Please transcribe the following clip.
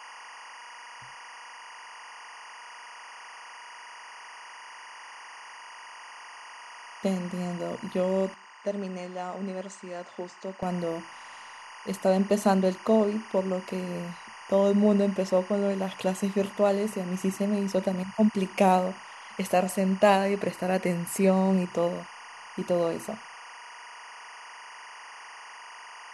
Te entiendo. Yo terminé la universidad justo cuando estaba empezando el COVID, por lo que todo el mundo empezó con lo de las clases virtuales y a mí sí se me hizo también complicado estar sentada y prestar atención y todo, y todo eso.